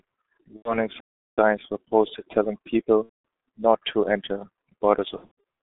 warning signs were posted telling people not to enter the border zone.